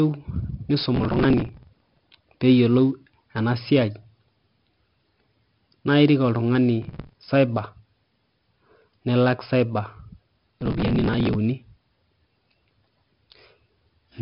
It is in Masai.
nisum oltungani peyiolou ena siai ,naa irik oltungani cyber . Nilak cyber iropiyiani nayieuni